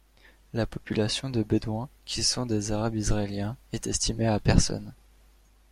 La population de Bédouins, qui sont des Arabes israéliens, est estimée a personnes.